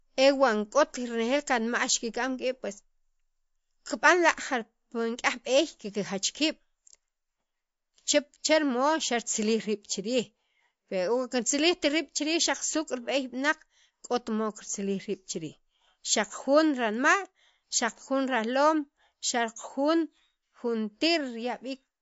e wan k'ot renejeel kanma' xikik'am kiib' pues kikb'an la' jar pi nik'yaj b'eey kikjach kiib', chep cherimodo xartzilij riib' chi riij per o kintzilijt riib' chi riij xaq suuk' rib'eey b'anaq k'ot mod kirtzilij riib' chi riij xaq jun ranma', xaq jun rajloom, xaq jun juntir riya' b'iik